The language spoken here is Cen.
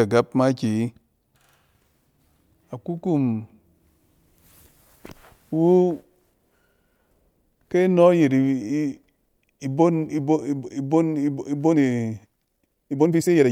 gap makiyi. A kukum, iwu ke nɔ ayit i-i-bon-ibon-ibon-e-ibon fi se ayɛt